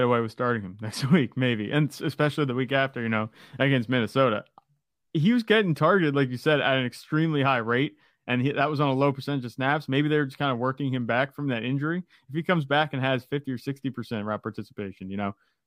away with starting him next week, maybe, and especially the week after, you know, against Minnesota. He was getting targeted, like you said, at an extremely high rate, and he, that was on a low percentage of snaps. Maybe they're just kind of working him back from that injury. If he comes back and has 50 or 60% route participation, you know,